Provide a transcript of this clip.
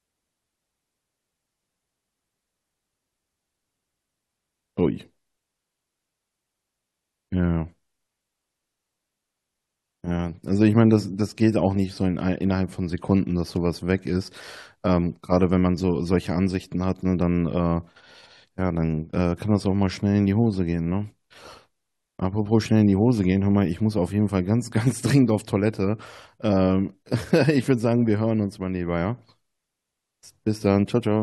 Ui. Ja, ja. Ja, Also ich meine, das, das geht auch nicht so in, ein- innerhalb von Sekunden, dass sowas weg ist. Ähm, gerade wenn man so solche Ansichten hat, ne, dann, äh, ja, dann äh, kann das auch mal schnell in die Hose gehen, ne? Apropos schnell in die Hose gehen, hör mal, ich muss auf jeden Fall ganz, ganz dringend auf Toilette. Ähm, ich würde sagen, wir hören uns mal lieber, ja? Bis dann, ciao, ciao.